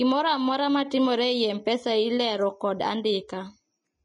gimoro amora matimore ei mpesa ilero kod andika